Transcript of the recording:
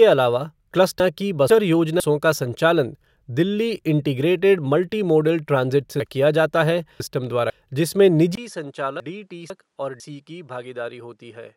अलावा, क्लस्टर योजना की बसों का संचालन Delhi integrated multi modal transit system द्वारा किया जाता है, जिसमें निजी संचालक और डीटीसी की भागीदारी होती है।